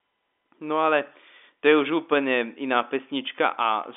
No ale to je už úplne iná pesnička a